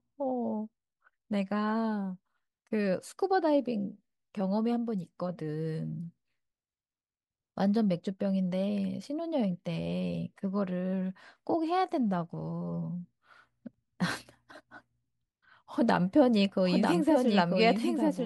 어. 내가 그 스쿠버 다이빙 경험이 한 번 있거든. 완전 맥주병인데 신혼여행 때 그거를 꼭 해야 된다고. 어, 남편이 그 인생사실 남겨야